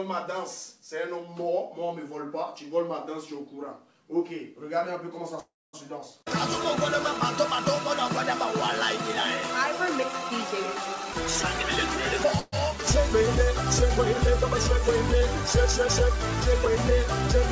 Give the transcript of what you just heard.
ma danse, c'est un homme mort. Moi, on ne me vole pas. Tu voles ma danse, tu es au courant. Ok, regardez un peu comment ça se danse